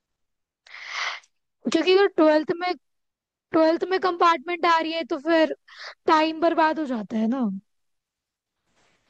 क्योंकि अगर ट्वेल्थ में ट्वेल्थ में कंपार्टमेंट आ रही है तो फिर टाइम बर्बाद हो जाता है ना